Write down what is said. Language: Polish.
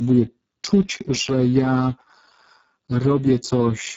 czuć, że ja robię coś,